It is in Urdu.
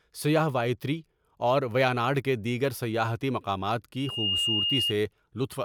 سیاح وائتری اور ویاناڈ کے دیگر سیاحتی مقامات کی خوبصورتی سے لطف